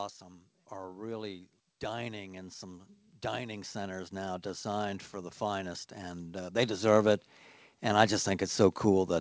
awesome, are really dining in some dining centers now designed for the finest, and uh, they deserve it. And I just think it's so cool